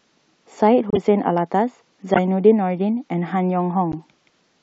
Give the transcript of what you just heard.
Syed Hussein Alatas Zainudin Nordin and Han Yong Hong